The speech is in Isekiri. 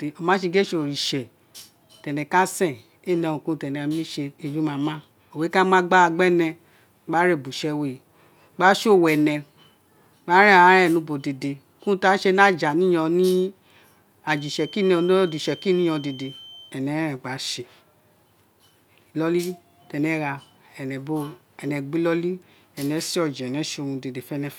tori o ma sé gin éè sé oritse ti ene ka sẹn éè ne urun ki urun ti enẹ némi sé éju ma ma owun é ka mu agbara gbe ene gba ré ubuse wé gba sò wo ene gba ren wa rén ré ni ubo dede urun ki urun ti a sé ni aja ni iyenghon ni aja isekuri ni iyon ghon dede ni ode itsekiri dede ene ren gba sé inoli ti ene gha ene gba inoli ene sé oje ene sé urun ni ubo dede fenefene